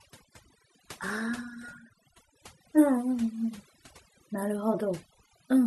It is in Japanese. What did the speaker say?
ああ、うんうんうん。なるほど。うん